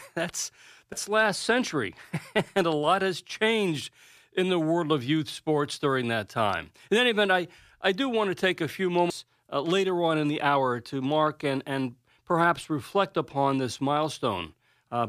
that's that's last century, and a lot has changed in the world of youth sports during that time. In any event, I, I do want to take a few moments uh, later on in the hour to mark and, and perhaps reflect upon this milestone, uh,